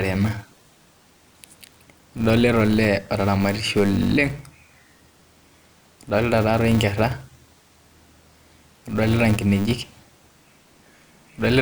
ena adolita olee oramatita inkera adolita